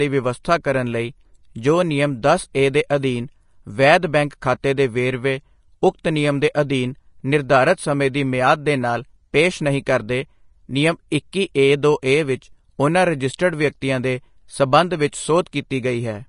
ਦੀ ਵਿਵਸਥਾ ਕਰਨ ਲਈ ਜੋ ਨਿਯਮ ਦਸ ਏ ਦੇ ਅਧੀਨ ਵੈਧ ਬੈਂਕ ਖਾਤੇ ਦੇ ਵੇਰਵੇ ਉਕਤ ਨਿਯਮ ਦੇ ਅਧੀਨ ਨਿਰਧਾਰਤ ਸਮੇਂ ਦੀ ਮਿਆਦ ਦੇ ਨਾਲ ਪੇਸ਼ ਨਹੀਂ ਕਰਦੇ, ਨਿਯਮ ਇੱਕੀ ਏ ਦੋ ਏ ਵਿੱਚ ਉਨ੍ਹਾਂ ਰਜਿਸਟਰਡ ਵਿਅਕਤੀਆਂ ਦੇ ਸਬੰਧ ਵਿੱਚ ਸੋਧ ਕੀਤੀ ਗਈ ਹੈ।